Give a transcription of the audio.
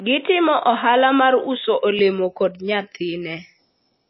gitimo ohala mar uso olemo kod nyathine